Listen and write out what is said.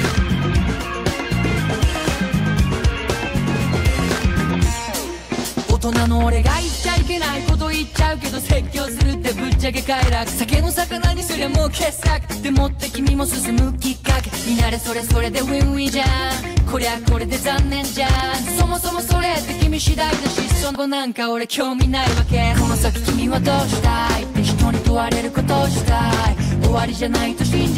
人の俺が言っちゃいけないこと言っちゃうけど説教するってぶっちゃけ快楽酒の魚にすりゃもう傑作でもって君も進むきっかけ見慣れそれそれでウィンウィじゃんこりゃこれで残念じゃんそもそもそれって君次第だしその後なんか俺興味ないわけこの先君はどうしたいって人に問われることをしたい終わりじゃないと信じ